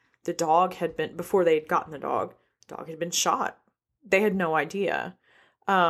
the dog had been, before they had gotten the dog, dog had been shot. They had no idea. Um,